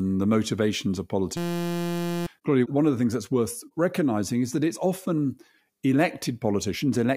and the motivations of politicians. Gloria, one of the things that's worth recognizing is that it's often elected politicians,